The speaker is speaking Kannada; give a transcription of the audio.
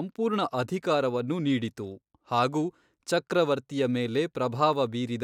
ಸಂಪೂರ್ಣ ಅಧಿಕಾರವನ್ನು ನೀಡಿತು ಹಾಗು ಚಕ್ರವರ್ತಿಯ ಮೇಲೆ ಪ್ರಭಾವ